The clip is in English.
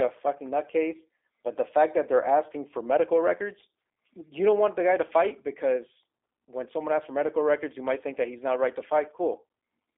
a fucking nutcase, but the fact that they're asking for medical records, you don't want the guy to fight because when someone asks for medical records, you might think that he's not right to fight. Cool.